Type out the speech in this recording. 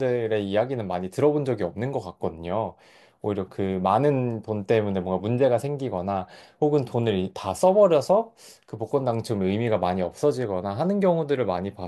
사람들의 이야기는 많이 들어본 적이 없는 것 같거든요. 오히려 그 많은 돈 때문에 뭔가 문제가 생기거나 혹은 돈을 다 써버려서 그 복권 당첨 의미가 많이 없어지거나 하는 경우들을 많이